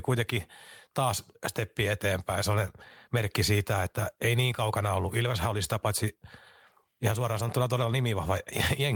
kuitenkin taas steppi eteenpäin. Se on merkki siitä, että ei niin kaukana ollut. Ilveshän oli sitä paitsi ihan suoraan sanottuna todella nimivahva jengi